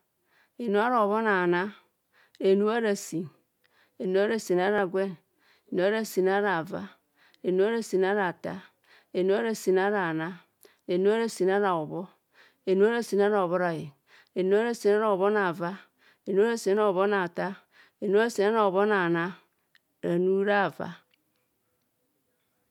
Renub ara hobhonaana. Renub ara siin. Renub ara siin ara aavn. Renub ara siin ara aatha. Renub ara siin ara aana. Renub ara siin ara hobho. Renub ara siin ara hobhorayen. Renub ara siin ara hobhonava. Renub ara siin ara hobhona thar. Renub ara siin ara hobho nana